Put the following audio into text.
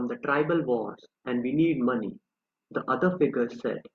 the tribal wars, and we need money," the other figure said.